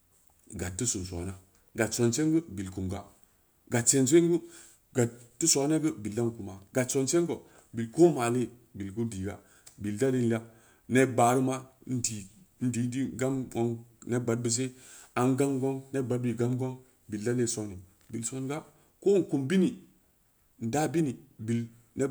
gad teu sin soona gad sonsin gu bilk um ga, gad sonsin gu gad teu soona gu, bill an kamu, gad sonsin ko, bil ko nmalee, bil gu’n pii ga, bil dan leuna, neb gɓaareu ma ndii, ndin din gam nung neɓ gɓaad bu see, aa n gammu gong, neɓ gɓaad bid ii gamm gong, bil la la sooni bil songa, ko nkum bini, n daa bini, bil neɓ